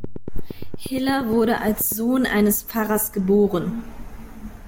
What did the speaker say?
Hiller wurde als Sohn eines Pfarrers geboren.